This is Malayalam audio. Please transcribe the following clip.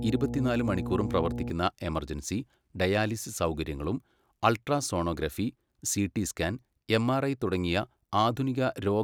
ഇരുപത്തിനാല് മണിക്കൂറും പ്രവർത്തിക്കുന്ന എമെർജൻസി, ഡയാലിസിസ് സൗകര്യങ്ങളും ultra sonography , CT scan, MRI തുടങ്ങിയ ആധുനിക